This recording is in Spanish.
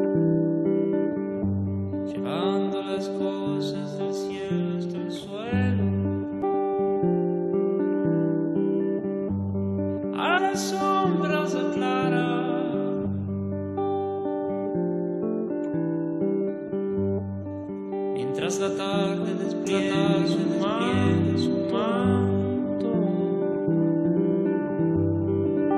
Llevando las cosas del cielo hasta el suelo. Hasta las sombras clara Mientras la tarde despliega su mano.